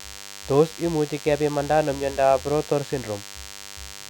Tos imuchi kepimanda ano miondop Rotor syndrome?